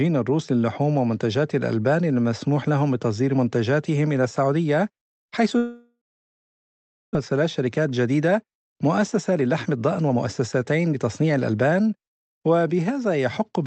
الروس للحوم ومنتجات الالبان المسموح لهم بتصدير منتجاتهم الى السعوديه حيث ثلاث شركات جديده مؤسسه للحم الضأن ومؤسستين لتصنيع الالبان وبهذا يحق